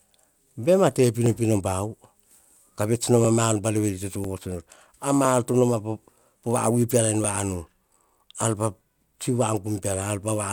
baim ma te pino pino bau ka vets nom a buar veri, to vovovuts no. A mar to noma po va viu peara en vanu. Ar pa tsi vangum peara. Ar pa tsi